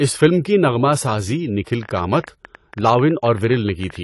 اس فلم کی نغمہ سازی نکھل کامتھ، لاون اور ویرل نے کی تھی۔